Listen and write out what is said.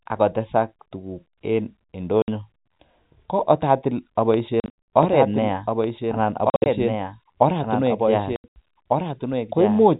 akotesak tukuk en indonyo, ko kot atil aboisien oret ne ya anan aboisien oratinwek che yach, koimuch